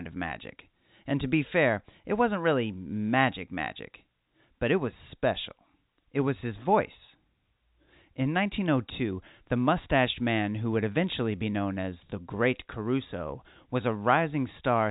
of magic. And to be fair, it wasn't really magic magic, but it was special. It was his voice. In 1902, the mustached man who would eventually be known as the Great Caruso was a rising star